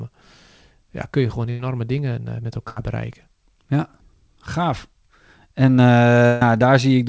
Ja, kun je gewoon enorme dingen eh, met elkaar bereiken. Ja, gaaf. En eh, nou, daar zie ik